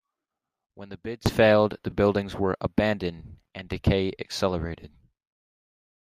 When the bids failed the buildings were abandoned and decay accelerated.